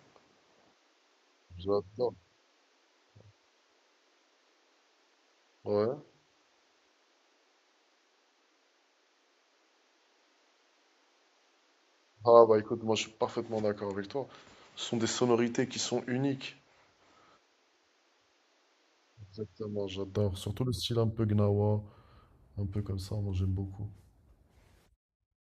J'adore. Ouais. Ah bah écoute, moi je suis parfaitement d'accord avec toi. Ce sont des sonorités qui sont uniques. Exactement, j'adore. Surtout le style un peu gnawa, un peu comme ça, moi j'aime beaucoup.